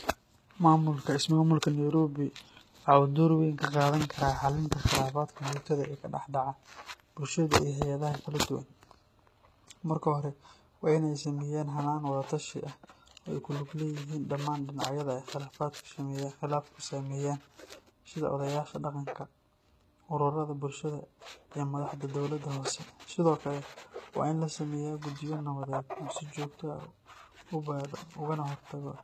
Maamulka ismaamulka Nairobi waxa uu door weyn ka qaadan karaa xallinta khilaafaadka joogtada ah ee ka dhex dhaca bulshada iyo hay’adaha kala duwan. Marka hore, waa in ay sameeyaan hannaan wada-tashi ah oo ay ku lug leeyihiin dhammaan dhinacyada ay khilaafku saameeyaan, sida odayaasha dhaqanka, ururrada bulshada, iyo madaxda dowladda hoose. Sidoo kale, waa in la sameeyaa guddiyo nabadeed oo si joogto ah u baadho ugana hortaga